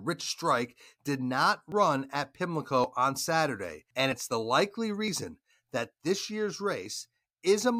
Rich Strike did not run at Pimlico on Saturday, and it's the likely reason that this year's race is